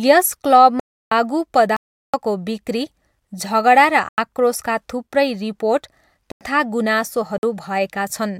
यस क्लबमा लागुपदार्थको बिक्री, झगडा र आक्रोशका थुप्रै रिपोर्ट तथा गुनासोहरू भएका छन्।